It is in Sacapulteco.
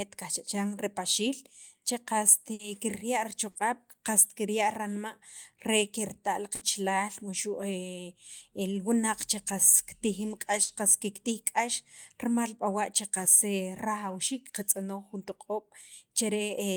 kaj chachan re paxiil che qas ti kirya richoq'ab' qas kirya ranmaa' re kerta li kachalaal wuxu' wunaq' che qas kitijiim k'ax qas kikitiij k'ax rimaal b'awa che qas rajawxiik ka tz'onooj jun toq'oob' chere